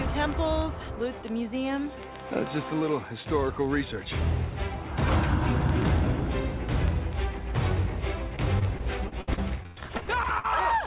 temples, loot the museum? That's just a little historical research.